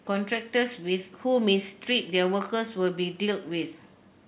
contractors with who mistreat their workers will be dealt with